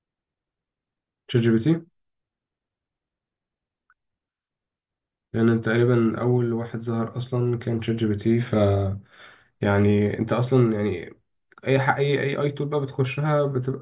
تشات جي بي تي لان تقريبا اول واحد ظهر اصلا كان تشات جي بي تي ف يعني انت اصلا يعني اي ح- اي اي اي تول بقى بتخشها بتبقى